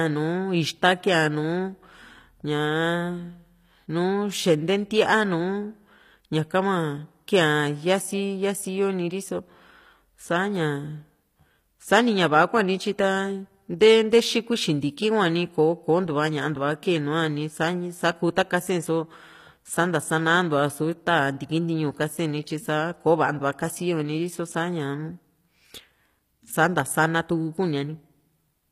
a nùù ixta kee a nùù ñaa nùù xente ntíaa nu ñaka hua kee a yasi yasi yoni riso sa´ña sani ña va´a hua nityi ta nte ntexikui xintiki huani ko kontua ña´ntua kee nuani sa sa kuu ta kase só santa sanantua su ta ntiki ntiñuu kase ni tyi sa kò´o vantua kasiyo a niriso sa´ña sa ntasana kuuniaa ni